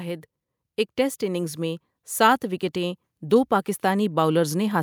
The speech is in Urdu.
زاہد ایک ٹیسٹ اننگز میں سات وکٹیں دو پاکستانی باؤلرز نے